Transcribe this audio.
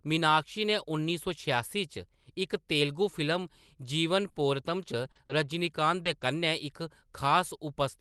मीनाक्षी ने उन्नी सौ छेआसी च इक तेलुगु फिल्म, जीवन पोरतम च रजनीकांत दे कन्नै इक खास उपस्थिति